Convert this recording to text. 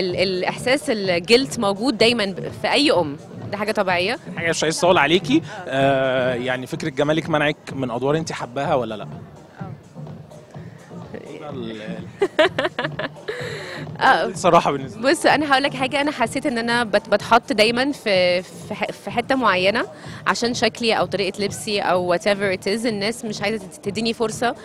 ال الاحساس الجلت موجود دايما في اي ام دي حاجه طبيعيه حاجه مش عايز اطول عليكي آه يعني فكره جمالك منعك من ادوار انت حباها ولا لا آه. آه. صراحه بالنسبه بص انا هقول لك حاجه انا حسيت ان انا بتحط دايما في في حته معينه عشان شكلي او طريقه لبسي او وات ايفر ات از الناس مش عايزه تديني فرصه